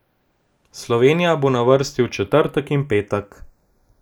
Slovenija bo na vrsti v četrtek in petek.